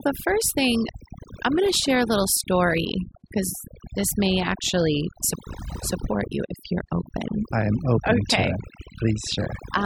the first thing I'm going to share a little story cuz this may actually su- support you if you're open. I am open okay. Please share.